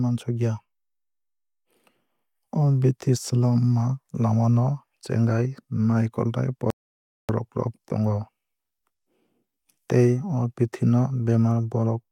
mansukya. O bithi swlamma lama no chengai naikolnai borok rok tongo. Tei o bithi no bemar borok